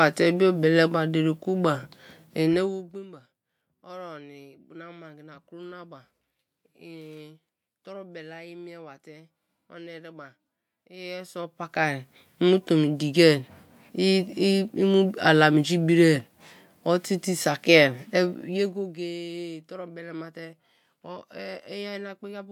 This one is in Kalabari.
te bio bele ba dereku ba, i owu gbein ba, o ari na mangi na kro na ba, i toru bele a mie ba te omna ereba, iyeriso pakai mu tomi diki-a, i mu ala menji birie-e, i mu ala menji biri-e, o tei tei saki a, ye go-go-e torubele ma te i na kpeki apu